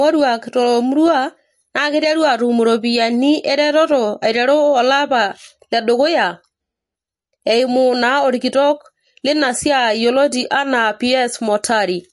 moruak toomurua naa kiteru aatum iropiyiani eretoto aiteru olapa le dukuya eimu naa orkitok lina siai yioloti anaa ps motari.